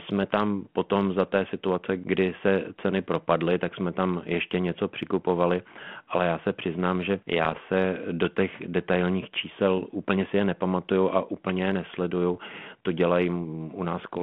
jsme tam potom za té situace, kdy se ceny propadly, tak jsme tam ještě něco přikupovali, ale já se přiznám, že já se do těch detailních čísel úplně si je nepamatuju a úplně je nesleduju. To dělají u nás